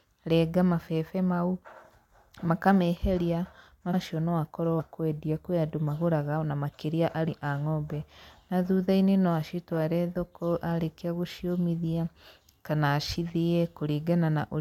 mabebe mau, makameheria. macio no akorwo kwendia, kwĩ andũ magũraga, ona makĩria arĩmi a ng'ombe, na thutha-inĩ no acitware thoko arĩkia gũciũmithia, kana acithĩe kũringana na